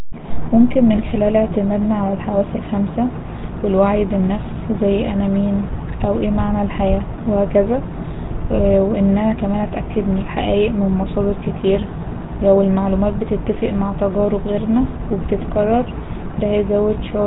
ممكن من خلال اعتمادنا على الحواس الخمسة والوعي بالنفس زي أنا مين أو ايه معني الحياة وهكذا وإن أنا كمان أتأكد من الحقايق من مصادر كتير ولو المعلومات بتتفق مع تجارب غيرنا وبتتكرر ده هيزود شعورنا